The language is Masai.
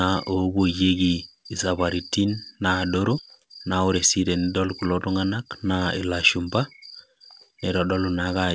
naa opoyieki safaritin adoru, na ore si tenidol kulo tung'anak, naa ilashumpa, nitodolu naake